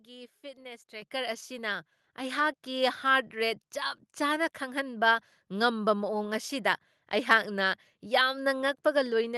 fitness tracker ꯑꯁꯤꯅ ꯑꯩꯍꯥꯛꯀꯤ heart rate ꯆꯞ ꯆꯥꯅ ꯈꯪꯍꯟꯕ ꯉꯝꯕ ꯃꯋꯣꯡ ꯑꯁꯤꯗ ꯑꯩꯍꯥꯛꯅ ꯌꯥꯝꯅ ꯉꯛꯄꯒ ꯂꯣꯏꯅꯅ